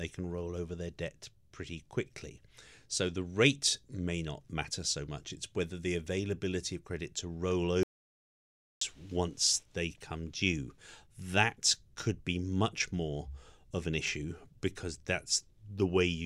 they can roll over their debt pretty quickly. So the rate may not matter so much. It's whether the availability of credit to roll over once they come due. That could be much more of an issue because that's the way you